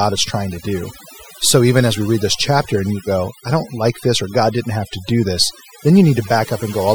God is trying to do. So even as we read this chapter and you go, I don't like this or God didn't have to do this, then you need to back up and go all